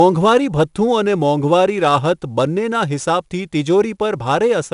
મોંઘવારી ભથ્થું અને મોંઘવારી રાહત બંનેના હિસાબથી તિજોરી પર ભારે અસર